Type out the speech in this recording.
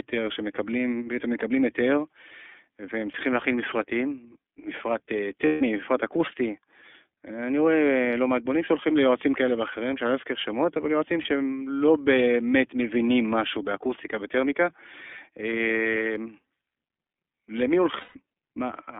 היתר, שמקבלים, בעצם מקבלים היתר, והם צריכים להכין מפרטים, מפרט אה, טרמי, מפרט אקוסטי. אני רואה אה, לא מעט בונים שהולכים ליועצים כאלה ואחרים, שאני לא אזכיר שמות, אבל יועצים שהם לא באמת מבינים משהו באקוסטיקה וטרמיקה. למי הולכים? מה,